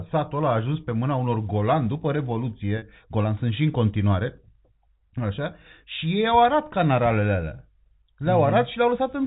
satul ăla a ajuns pe mâna unor golan după Revoluție, golan sunt și în continuare, așa, și ei au arat canaralele alea. Le-au mhm. arat și le-au lăsat în